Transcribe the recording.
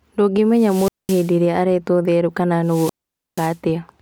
Ndũngĩmenya ïrĩa aretwo therũ kana atĩa